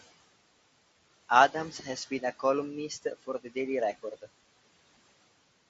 Adams has been a columnist for the "Daily Record".